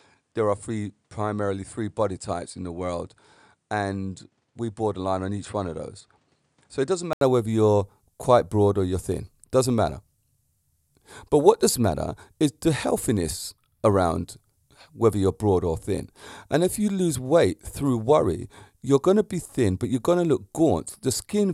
There are three primarily three body types in the world, and we borderline on each one of those. So it doesn't matter whether you're quite broad or you're thin. Doesn't matter. But what does matter is the healthiness around whether you're broad or thin. And if you lose weight through worry, you're going to be thin, but you're going to look gaunt. The skin